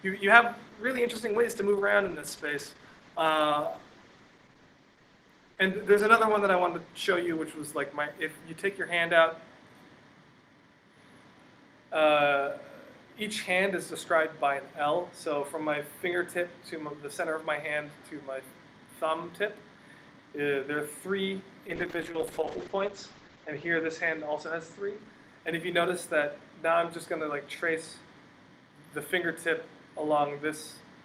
you, you have really interesting ways to move around in this space. Uh, and there's another one that I wanted to show you, which was like my if you take your hand out, uh, each hand is described by an L. So from my fingertip to my, the center of my hand to my thumb tip, uh, there are three individual focal points. And here this hand also has three. And if you notice that now I'm just going to like trace the fingertip along this